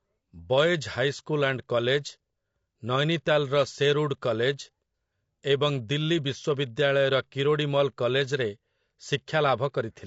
'Boys high school and college', ନୈନୀତାଲ୍‌ର 'Sherwood college' ଏବଂ ଦିଲ୍ଲୀ ବିଶ୍ୱବିଦ୍ୟାଳୟର କିରୋଡ଼ୀମଲ କଲେଜ୍‌ରେ ଶିକ୍ଷାଲାଭ କରିଥିଲେ।